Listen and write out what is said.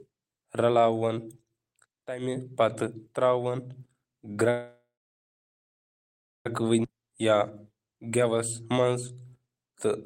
خٲطرٕ تیٖلٕچ